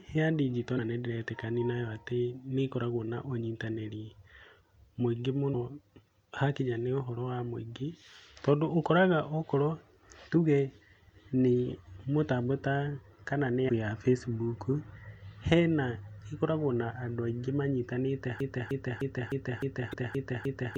ya ndinjito nĩ ndĩretĩkania nayo atĩ nĩ ĩkoragwo na ũnyitanĩri mũingĩ mũno hakinya nĩ ũhoro wa mũingĩ. Tondũ ũkoraga tũge nĩ mũtambo ta kana nĩ ya Facebook, hena ĩkoragwo na andũ aingĩ manyitanĩte nambere.